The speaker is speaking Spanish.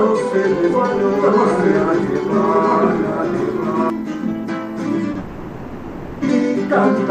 Cuando se desploma la nevada y cantan